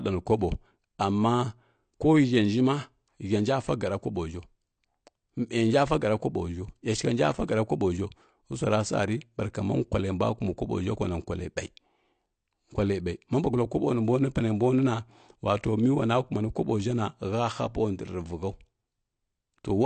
də mi koɓo amm ko hənjima hənja fa gəra kobo ʒhəu mənja sa səra kobo ʒhəu ashi khənja sai gəra koɓo ʒhəu ulusuarasare barka makulalə mbua kumi kobo ʒhə kwana kwalə ɓai, kwalə bai, ma mbuagula kobo numbunu pane mbununa wato meuin ana kumani kobo ʒhənu həha puwandri ra vihəu to